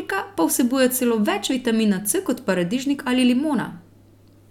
pa vsebuje celo več vitamina C kot paradižnik ali limona.